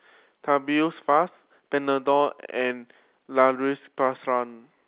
Tubifast Panadol and La Roche